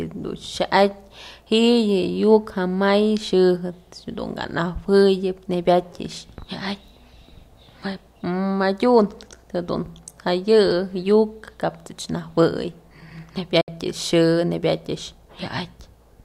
jedun xa'atyë ji'i yë yuk jamay xë jët's dun ka juëyëp nebyat je'e xa'atyë madyu dun ja yë je'e yuk kap t'sëch najuëy nebyat xë, nebyat je'e xa'atyë.